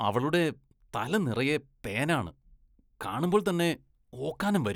അവളുടെ തല നിറയെ പേനാണ്, കാണുമ്പോള്‍ തന്നെ ഓക്കാനം വരും.